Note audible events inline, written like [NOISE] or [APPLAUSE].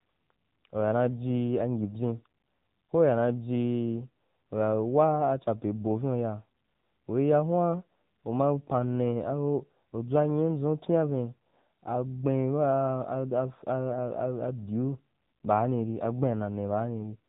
Uya naji angyib yen ko uya na jii uya wa ajape bo vin uya uri ya huan uma panne u dʒwa nyi ndʒun pyian vin aghen baa [HESITATION] asiu baari ri agbean nanie baari ri